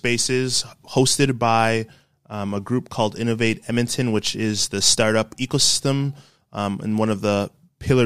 Spaces, hosted by um, a group called Innovate Edmonton, which is the startup ecosystem um, and one of the pillar